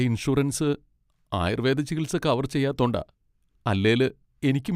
Insurance Ayurveda ചികിത്സ cover ചെയ്യാത്തോണ്ടാ. അല്ലേല് എനിക്കും